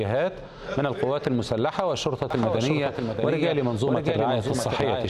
من القوات المسلحه والشرطه المدنيه ورجال منظومه الرعايه الصحيه